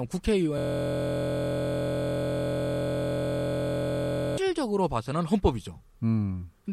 국회의원의 실질적으로 봐서는 헌법이죠. 음. 근데